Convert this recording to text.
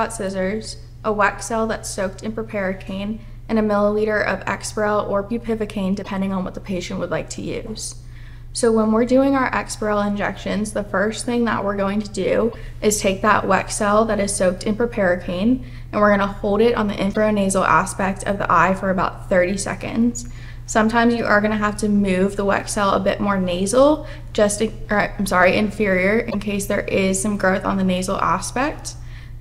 scissors, a Weck-Cel that's soaked in proparacaine, and a milliliter of Exparel or bupivacaine, depending on what the patient would like to use. So when we're doing our Exparel injections, the first thing that we're going to do is take that Weck-Cel that is soaked in proparacaine and we're gonna hold it on the infranasal aspect of the eye for about 30 seconds. Sometimes you are gonna have to move the Weck-Cel a bit more nasal, just, or, I'm sorry, inferior in case there is some growth on the nasal aspect,